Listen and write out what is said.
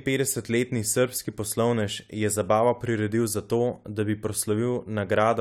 Štiriinpetdesetletni srbski poslovnež je zabavo priredil zato, da bi proslavil nagrado,